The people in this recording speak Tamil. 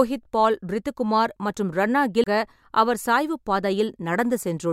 ரோஹித் பால், ரிது குமார் மற்றும் ரன்னா கில் அவர் சாய்வுப்பாதையில் நடந்து